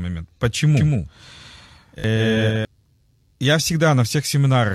момент. Почему? Э, я всегда на всех семинарах